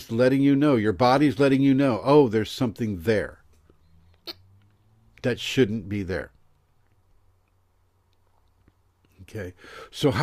letting you know. Your body's letting you know. Oh, there's something there that shouldn't be there. Okay. So, how